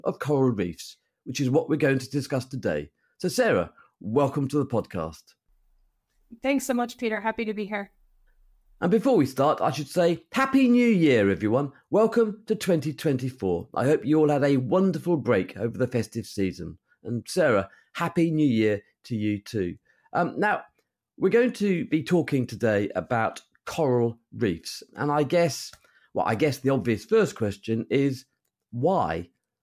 of coral reefs, which is what we're going to discuss today. So, Sarah, welcome to the podcast. Thanks so much, Peter. Happy to be here. And before we start, I should say Happy New Year, everyone. Welcome to 2024. I hope you all had a wonderful break over the festive season. And Sarah, Happy New Year to you too. Um, now, we're going to be talking today about coral reefs. And I guess well, I guess the obvious first question is why?